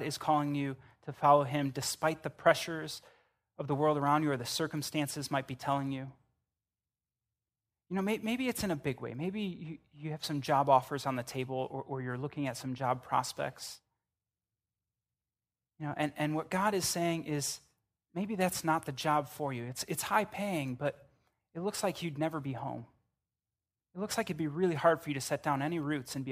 is calling you to follow Him despite the pressures of the world around you or the circumstances might be telling you. You know, may, maybe it's in a big way. Maybe you, you have some job offers on the table or, or you're looking at some job prospects. You know, and, and what God is saying is maybe that's not the job for you. It's, it's high paying, but it looks like you'd never be home. It looks like it'd be really hard for you to set down any roots and be